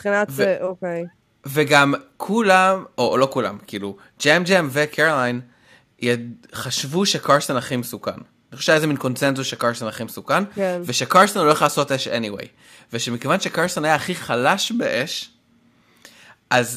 מבחינת... זה, אוקיי. וגם כולם, או לא כולם, כאילו, ג'אם ג'אם וקרליין חשבו שקרסטן הכי מסוכן. אני חושב שהיה איזה מין קונצנזוס שקרסטן הכי מסוכן, כן. ושקרסטון הולך לעשות אש anyway. ושמכיוון שקרסטן היה הכי חלש באש, אז